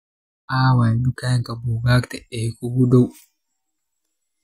aaway dukaanka buugaagta ee kuugu dhow